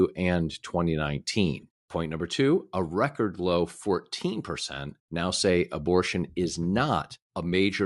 and 2019. Point number two a record low 14% now say abortion is not a major